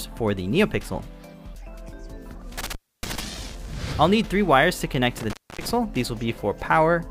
for the NeoPixel. I'll need three wires to connect NeoPixel. These will be for power,